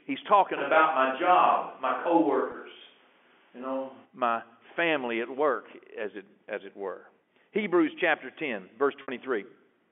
he's talking about my job, my coworkers, you know, my family at work, as it, as it were. Hebrews chapter 10, verse 23.